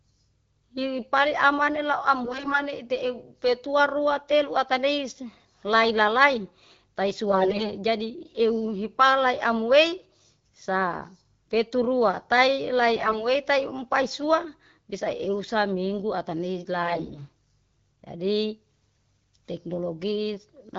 I pali amane lao amwei maneh iteb peitua rua telu ataneis, lae lalai tai sua le jadi euw hipalae amwei sa, teturua tae lae amwei taem paisua bisa euw saminggu ata ni lae. Jadi tekonologi